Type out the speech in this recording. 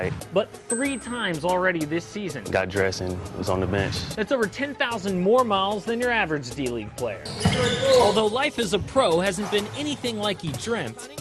But three times already this season. Got dressed and was on the bench. That's over 10,000 more miles than your average D-League player. Although life as a pro hasn't been anything like he dreamt,